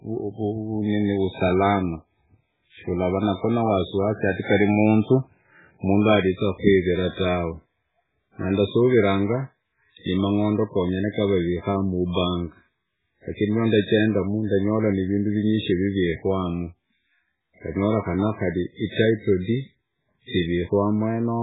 vusalama shulavaa nago na wasiwasi gari munzu mundu arakuirira tawe na ndasuviranga nimandonde gonyine ga vavika mubank lakini lwa ndajenda mu ndanyalo vindu vinyishi vivikwa mu ndanyora kari ititle deed, zivikwamwenomo,